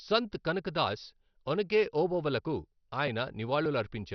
సంత్ కనకదాస్, ఒనకే ఓబవ్వలకు ఆయన నివాళులర్పించారు.